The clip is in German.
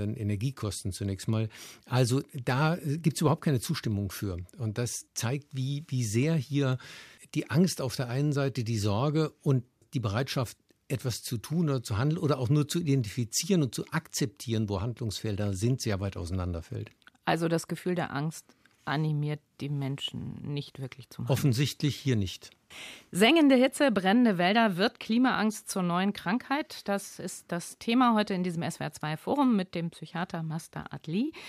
Energiekosten zunächst mal. Also da äh, gibt es überhaupt keine Zustimmung für. Und das zeigt, wie, wie sehr hier die Angst auf der einen Seite, die Sorge und die Bereitschaft, etwas zu tun oder zu handeln oder auch nur zu identifizieren und zu akzeptieren, wo Handlungsfelder sind, sehr weit auseinanderfällt. Also das Gefühl der Angst animiert die Menschen nicht wirklich zum machen. Offensichtlich hier nicht. Sengende Hitze, brennende Wälder, wird Klimaangst zur neuen Krankheit? Das ist das Thema heute in diesem SWR2-Forum mit dem Psychiater Master Adli,